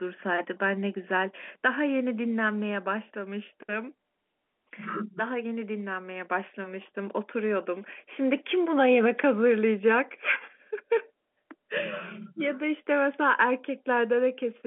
dursaydı ben ne güzel daha yeni dinlenmeye başlamıştım daha yeni dinlenmeye başlamıştım oturuyordum şimdi kim buna yemek hazırlayacak ya da işte mesela erkeklerde de